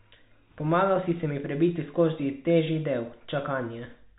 Pomagal si se mi prebiti skozi težji del, čakanje.